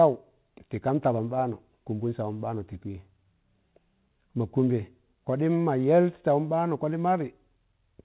ataụ tị kam taban ɓannụ kụmbịm sawụm ɓaanụ tị kị. Mọ kụmbẹ koɗịm mọ yẹl sawụn ɓaanụ, kọlị madị